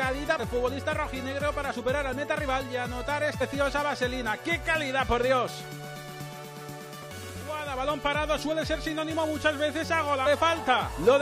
picadita del futbolista rojinegro para superar al meta rival y anotar esta preciosa vaselina. ¡Qué calidad, por Dios! balón parado suele ser sinónimo muchas veces a golazo de falta. Lo